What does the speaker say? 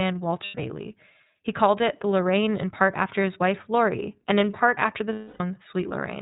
Walter Bailey. He called it the Lorraine in part after his wife Lori, and in part after the song Sweet Lorraine.